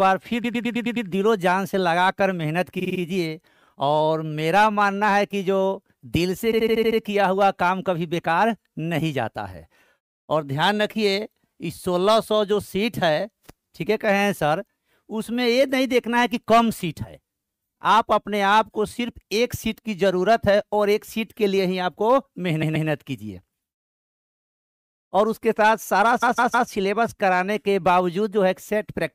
बार फिर दिलो जान से लगाकर मेहनत कीजिए और मेरा मानना है कि जो दिल से किया हुआ काम कभी बेकार नहीं जाता है और ध्यान रखिए इस सोलह सौ जो सीट है ठीक है कहें सर उसमें ये नहीं देखना है कि कम सीट है आप अपने आप को सिर्फ एक सीट की ज़रूरत है और एक सीट के लिए ही आपको मेहनत कीजिए और उसके साथ सारा सिलेबस कराने के बावजूद जो है सेट प्रैक्टिस